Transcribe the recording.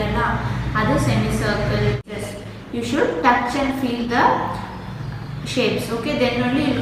na adu semicircle yes you should touch and feel the shapes okay then only you will